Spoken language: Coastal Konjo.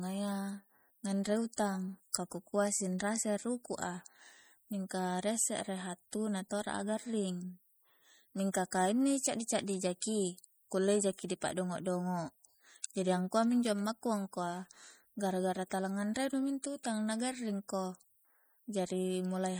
ngai a nganre utang ka ku kua sinrasai ruku'a mingka rie se're hattu na tora'a garring mingka ka inni caddi-caddi jaki kullei jaki dipa'dongo-dongo jadi angkua minjo ammaku angkua gara-gara tala nganre nu mi intu utang na garring ko jari mulai